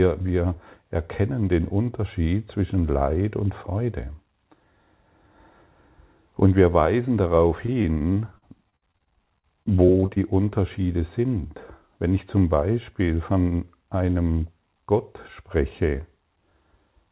wir, wir erkennen den Unterschied zwischen Leid und Freude. Und wir weisen darauf hin, wo die Unterschiede sind. Wenn ich zum Beispiel von einem Gott spreche,